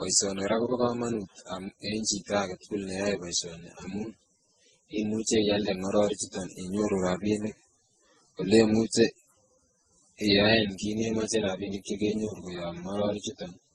Boisioni kora kobo komonut en chito aketugul neyoe boisioni amun imuche ialde ng'ororik chuton inyoru rapinik olemuche iyaen kit nemoche rapinik chekenyoru koyob ng'ororik chuton ih